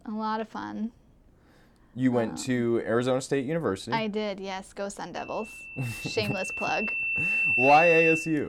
a lot of fun. You went um, to Arizona State University. I did, yes. Go Sun Devils. Shameless plug. Why ASU?